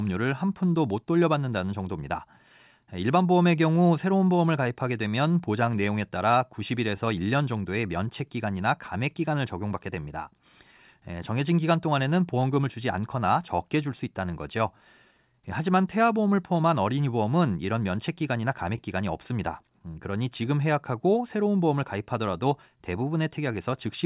보험료를 한 푼도 못 돌려받는다는 정도입니다. 아, 일반 보험의 경우 새로운 보험을 가입하게 되면 보장 내용에 따라 90일에서 1년 정도의 면책 기간이나 감액 기간을 적용받게 됩니다. 예, 정해진 기간 동안에는 보험금을 주지 않거나 적게 줄 수 있다는 거죠. 예, 하지만 태아보험을 포함한 어린이보험은 이런 면책기간이나 감액기간이 없습니다. 음, 그러니 지금 해약하고 새로운 보험을 가입하더라도 대부분의 특약에서 즉시